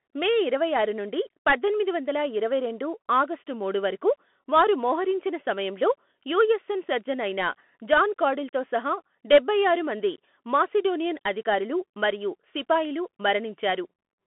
మే ఇరవైఆరు నుండి పద్దెనిమిది వందల ఇరవైరెండు ఆగష్టు మూడు వరకు వారు మోహరించిన సమయంలో, యూఎస్ఎన్ సర్జన్ అయిన జాన్ కాడిల్తో సహా డెబ్బై ఆరు మంది మాసిడోనియన్ అధికారులు మరియు సిఫాయీలు మరణించారు.